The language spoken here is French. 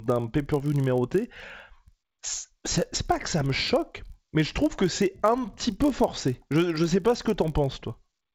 pay-per-view numéroté, c'est pas que ça me choque, mais je trouve que c'est un petit peu forcé. Je, je sais pas ce que t'en penses, toi.